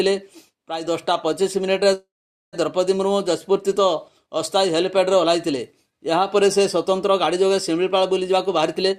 ପ୍ରାୟ ଦଶଟା ପଚିଶ ମିନିଟ୍ରେ ଦ୍ରୌପଦୀ ମୁର୍ମୁ ଯାଜପୁରସ୍ଥିତ ଅସ୍ଥାୟୀ ହେଲିପ୍ୟାଡ଼ରେ ଓହ୍ଲାଇଥିଲେ ଏହାପରେ ସେ ସ୍ୱତନ୍ତ୍ର ଗାଡ଼ି ଯୋଗେ ଶିମିଳିପାଳ ବୁଲିଯିବାକୁ ବାହାରିଥିଲେ